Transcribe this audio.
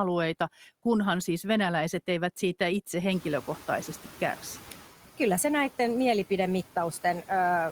alueita, kunhan siis venäläiset eivät siitä itse henkilökohtaisesti kärsi. Kyllä se näiden mielipidemittausten ö,